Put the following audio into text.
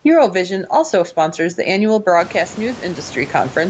Eurovision also sponsors the annual broadcast news industry conference,